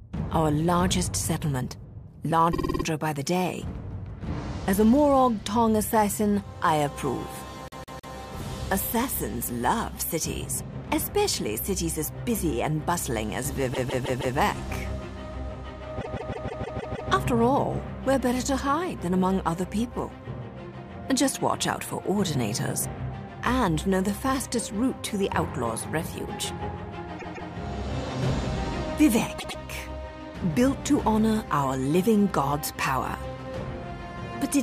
our largest settlement, larger by the day. As a Morag Tong assassin, I approve. Assassins love cities, especially cities as busy and bustling as Vivec. After all, we're better to hide than among other people. Just watch out for ordinators, and know the fastest route to the outlaw's refuge. Vivec, built to honor our living God's power. But did